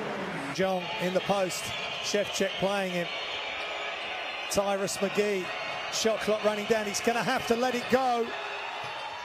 John in the post. Szewczyk playing him. Tyrus McGee, shot clock running down. He's going to have to let it go